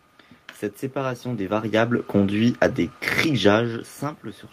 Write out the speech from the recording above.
Cette séparation des variables conduit à des krigeages simples sur